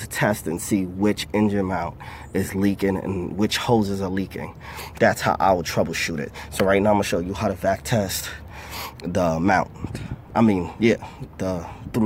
to test and see which engine mount is leaking and which hoses are leaking. That's how I would troubleshoot it. So right now I'm gonna show you how to vac test the mount. I mean, yeah, the through